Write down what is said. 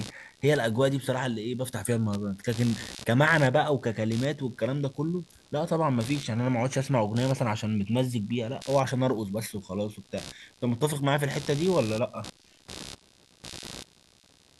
هي الاجواء دي بصراحه اللي ايه بفتح فيها المهرجانات لكن كمعنى بقى وككلمات والكلام ده كله لا طبعا ما فيش يعني انا ما اقعدش اسمع اغنيه مثلا عشان متمزج بيها لا هو عشان ارقص بس وخلاص وبتاع انت متفق معايا في الحته دي ولا لا